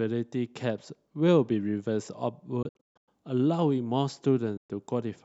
caps will be revised upward allowing more student to qualify